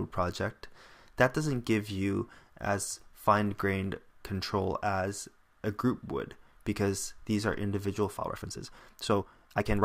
project, that doesn't give you as fine-grained control as a group would because these are individual file references. So I can